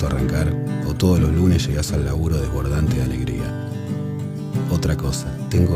arrancar? todos los lunes llegas al laburo desbordante de alegría. Otra cosa, tengo